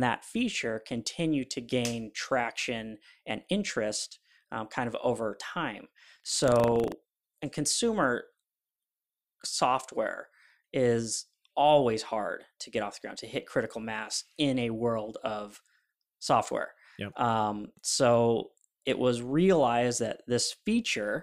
that feature continued to gain traction and interest um, kind of over time. So, and consumer software is always hard to get off the ground to hit critical mass in a world of software. Yep. Um, so it was realized that this feature